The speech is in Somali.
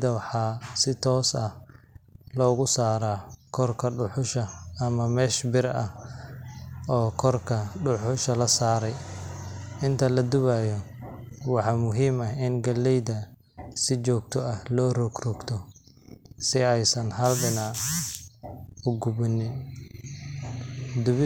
waxaa si toos ah loogu saaraa korka dhuxusha ama mesh bir ah oo korka dhuxusha la saaray. Inta la dubayo, waxaa muhiim ah in galleyda si joogto ah loo rogrogto si aysan hal dhinac u gubanin.